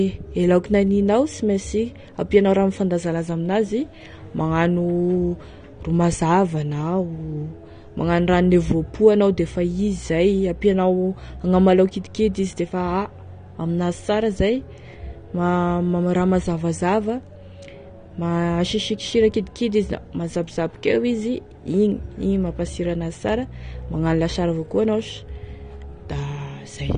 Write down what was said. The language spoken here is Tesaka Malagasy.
e laoky naninao sy mainsy ampianao raha mifandajalanja aminazy magnano ro mazava anao, magnano ranone voapoa anao defa izy zay, ampianao agnamalaho kidikidy izy defa ha defa aminazy sara zay, magnano raha mazavazava, ma- asiasiagny sira kidikidy izy majabozaboky eo izy, igny igny e mampasiro an'azy sara, magnano lasary avao koa anao sa da zay.